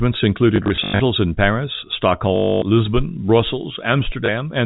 included recitals in Paris, Stockholm, Lisbon, Brussels, Amsterdam and